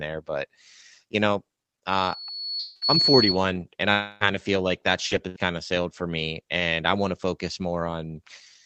there, but you know, uh, I'm 41 and kind of feel like that ship has kind of sailed for me. And I want to focus more on,